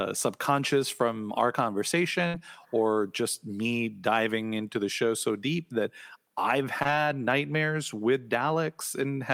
uh, subconscious from our conversation or just me diving into the show so deep that I've had nightmares with Daleks and